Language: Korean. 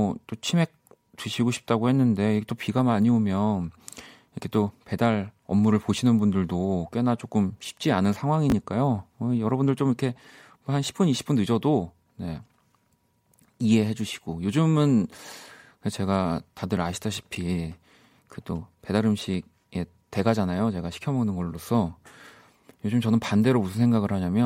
또 치맥 드시고 싶다고 했는데 또 비가 많이 오면 이렇게 또 배달 업무를 보시는 분들도 꽤나 조금 쉽지 않은 상황이니까요. 어, 여러분들 좀 이렇게 뭐 한 10분, 20분 늦어도 네, 이해해 주시고 요즘은 제가 다들 아시다시피 그또 배달 음식 돼가잖아요. 제가 시켜 먹는 걸로써 요즘 저는 반대로 무슨 생각을 하냐면